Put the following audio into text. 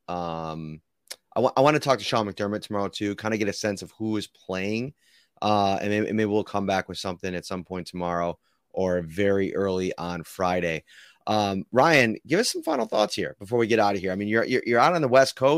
Um, I, w- I want to talk to Sean McDermott tomorrow too, kind of get a sense of who is playing, uh, and maybe, maybe we'll come back with something at some point tomorrow or very early on Friday. Um, Ryan, give us some final thoughts here before we get out of here. I mean, you're you're, you're out on the West Coast.